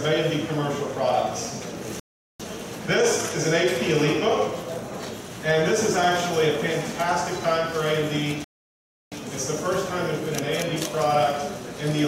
AMD commercial products. This is an HP EliteBook, and this is actually a fantastic time for AMD. It's the first time there's been an AMD product in the